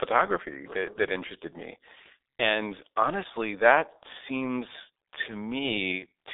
photography mm-hmm. that, that interested me, and honestly, that seems to me